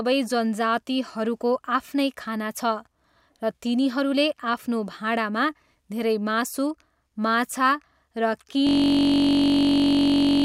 सबै जनजातिहरूको आफ्नै खाना छ, र तिनीहरूले आफ्नो भाँडामा धेरै मासु, माछा र प्रयोग